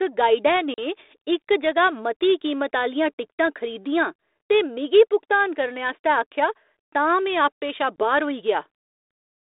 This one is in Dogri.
गाइडै ने इक जगह मती कीमत आह्लियां टिकटां खरीदियां ते मिगी भुगतान करने आस्तै आखेआ तां में आपे शा बाह्‌र होई गेआ।